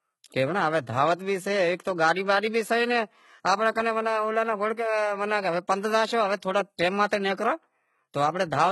اے بھینڑاں دعوت بھی سے، ہیک تو گاڈی باڈی بھی سے نائیں، آئیں پندہ زاشو تھوڑا ٹیم ماتھو نیکرو تو آپاں نیں دعوت